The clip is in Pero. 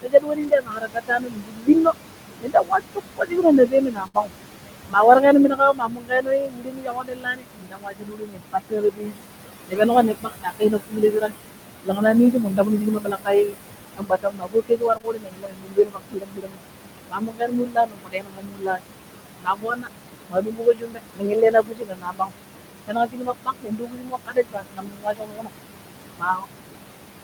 ta shaɗu we nong te ɓagra tattano minji ɓinno ninwa shuƙƙo shiƙno na peme na ɓang'um, ma warƙenon mina anƙawang ma munƙeno wuri shinna ta dellani nindang wa shaaɗu wurini ning pattina tapii inji nipennuƙo ni ɓang niƙai yi kulle shurani ɓirang na minji mun tapno shikno mandi ƙa gɓatamum ma kokeju warkuuri nin illina nin ɗunƙeno pang ɓirang-ɓirangno, ma munƙeno muli laau ning ƙuɗenon ƙa muliilaawi ma foona ma ɗunguƙo shumɓe ning illeno ya kuji nanna ɓang'um peneng shikno ɓang ni ta yu kujimo ƙaɗech nammum wossho tabuno shikno.